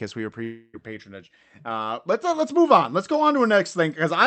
We appreciate patronage. Uh, let's, uh, let's move on. Let's go on to a next thing because I